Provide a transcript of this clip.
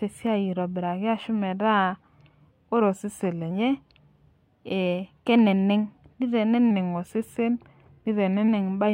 esiai aitobiraki ashu metaa, ore osesen lenye keneneng'.kiteneneng' osesen, niteneng' imbaa